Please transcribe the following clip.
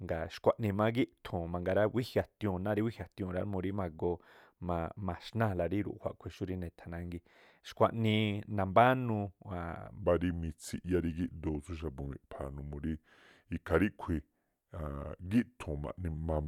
ngaa̱ xkua̱ꞌnii má gíꞌthu̱u̱n mangaa rá, wíji̱ a̱tiuu̱n ná̱a rí wíji̱ a̱tiuu̱n rá murí magoo maxnáa̱la rí ruꞌjua a̱ꞌkhui̱ xú rí ne̱tha̱ nangíi̱. Xkhuaꞌnii nambánuu mbá rí mitsiꞌyá ri gídoo xa̱bu̱ miꞌpha̱a̱ numuu rí ikhaa ríꞌkhui̱ maꞌni